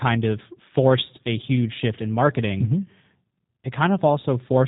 kind of forced a huge shift in marketing. Mm-hmm. It kind of also forced